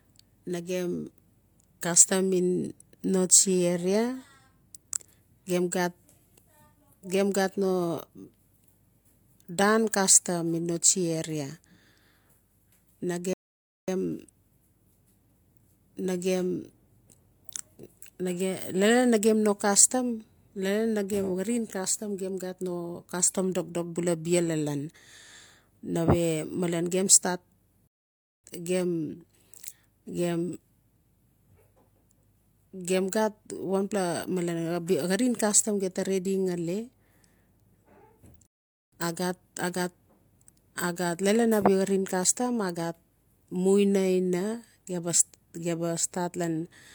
castam in noasti aria gem xat-gem xat no dan xastamm in coasti aria nagem-nagme lalan nagem no castam lalan nagen carin castam gem xat no castam dokdo kbual bia lalan nawe malen gem stat gem- gem- gem xat wanpla malen xarin xastam xee ta riadi xale a xat a xat lalan a bia xarin xastam a xat una ina xee ba stat-xee ba stat lan